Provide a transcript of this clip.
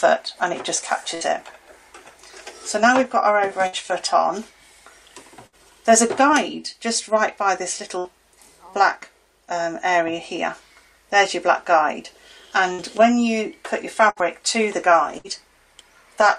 foot and it just catches it. So now we've got our over edge foot on there's a guide just right by this little black um, area here. There's your black guide. And when you put your fabric to the guide, that